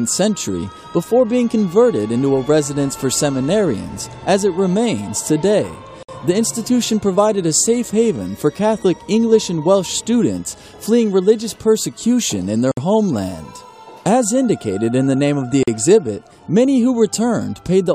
century before being converted into a residence for seminarians, as it remains today. The institution provided a safe haven for Catholic English and Welsh students fleeing religious persecution in their homeland. As indicated in the name of the exhibit, many who returned paid the